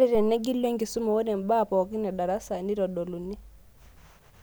tenigilu enkisuma, oree mbaa pookin inadarasa neitodoluni.